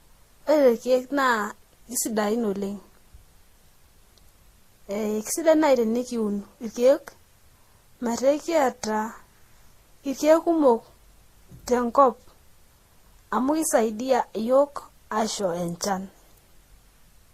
,ore ikeek naa keisidai oleng, eisidai naaji tenikiun irkeek metaa ekiata irkeek kumok tenkop amu keisaidia yiok ayau enchan.